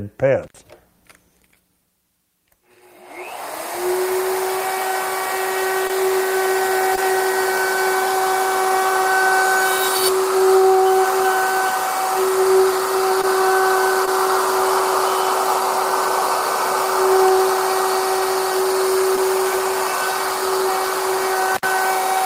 pads.